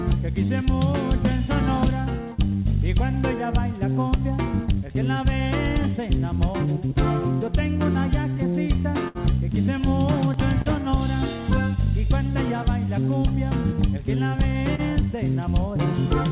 que quise mucho en Sonora Y cuando ella baila copia Es que la ve se enamora Yo tengo una yaquecita el que la ve se enamora.